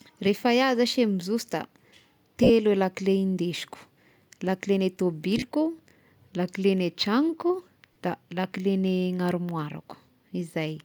Rehefa iaho zashy mizoso da telo i lakile indesiko: lakile ny tôbiliko, lakile ny tragnoko, da lakilegna ny armoarako, izay.